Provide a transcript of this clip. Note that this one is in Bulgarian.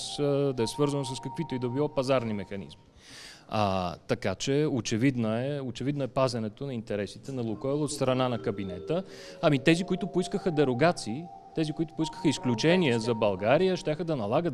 да е свързано с каквито и да било пазарни механизми. А, така че очевидно е, очевидно е пазенето на интересите на Лукойл от страна на кабинета. Ами тези, които поискаха дерогации, тези, които поискаха изключение за България, ще да налагат